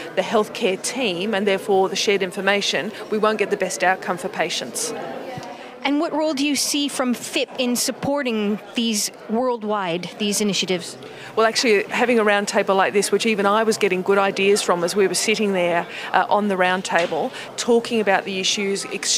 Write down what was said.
the healthcare team and therefore the shared information, we won't get the best outcome for patients. And what role do you see from FIP in supporting these worldwide, these initiatives? Well, actually, having a roundtable like this, which even I was getting good ideas from as we were sitting there uh, on the roundtable, talking about the issues,